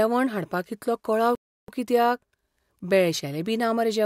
जेवण हाडपाक इतलो कळाव कित्याक? बेळशेलेंबी ना मरे